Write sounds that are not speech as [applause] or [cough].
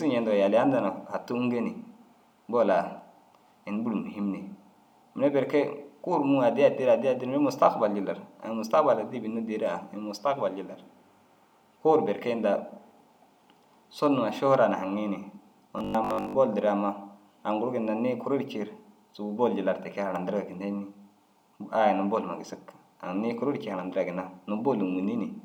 centigo yaliya ndaa na fati ûŋge ni bol a ini buru muhim ni. Mire berke kuu ru mûuŋo addii addii ru addii addi ru ini mustagbal jillar [unintelligible] ini mustagbal jillar kuu ru berke inda suru numa šuu raa na haŋii ni. Unnu amma unnu bol du ru amma aŋ guru ginna nii kuri ru cii ru sôbou boluu jillar ti ke ru harandirigaa înni? Ai unnu bolumaa gisig. Aŋ nii kuri ru ciŋa na hanadiriga ginna nuŋu bol ûŋunni